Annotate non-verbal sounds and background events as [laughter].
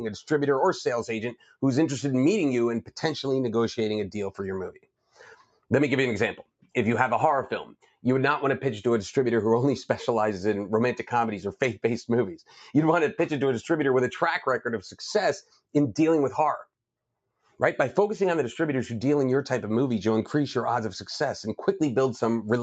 a distributor or sales agent who's interested in meeting you and potentially negotiating a deal for your movie. Let me give you an example. If you have a horror film, you would not want to pitch to a distributor who only [laughs] specializes in romantic comedies or faith-based movies. You'd want to pitch it to a distributor with a track record of success in dealing with horror. Right? By focusing on the distributors who deal in your type of movies, you'll increase your odds of success and quickly build some